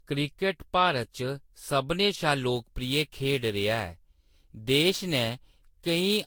cricket Bharat च सभनें शा लोकप्रिय खेड्ड रेहा ऐ, देश नै केईं